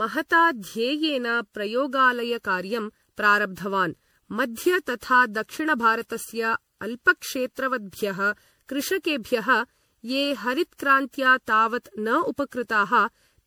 महता ध्येयेन प्रयोगालयकार्यं प्रारब्धवान् मध्य तथा दक्षिणभारतस्य अल्पक्षेत्रवद्भ्यः कृषकेभ्यः, ये हरित्क्रान्त्या तावत् न उपकृताः